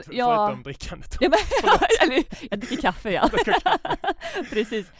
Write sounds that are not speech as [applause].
ja. förutom drickandet. Ja, men, [laughs] [laughs] eller, jag dricker kaffe ja. Dricker kaffe. [laughs] Precis.